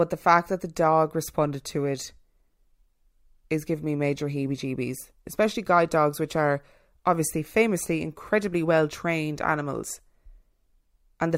but the fact that the dog responded to it is giving me major heebie jeebies, especially guide dogs, which are obviously famously incredibly well trained animals. And the